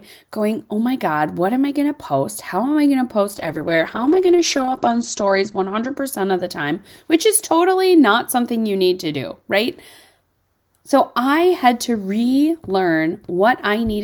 going, oh my God, what am I going to post? How am I going to post everywhere? How am I going to show up on stories 100% of the time? Which is totally not something you need to do, right? So I had to relearn what I needed